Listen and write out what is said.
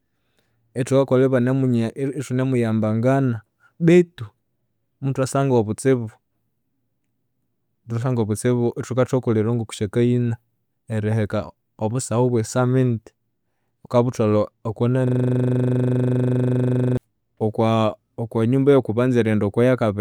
ithukakolha ithunemuyambangana betu muthwasanga obutsibu, muthwasanga obutsibu ithukabya thukakolera ngokwa syakaina, eriheka obusahu obwe cement ghukabuthwalha okwanani, okwanyumba oyukubanza erighnde okwayakabiri,